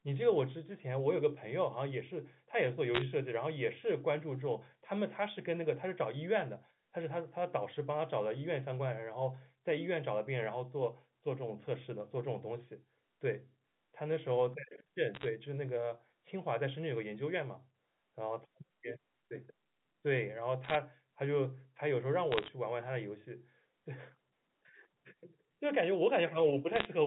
你这个我知，之前我有个朋友好像也是，他也是做游戏设计，然后也是关注这种，他们他是跟那个他是找医院的，他是他他的导师帮他找了医院相关人，然后在医院找了病人，然后做做这种测试的，做这种东西。对，他那时候在深圳，对，就是那个清华在深圳有个研究院嘛，然后他对对，然后他他就他有时候让我去玩玩他的游戏。就感觉我感觉好像我不太适合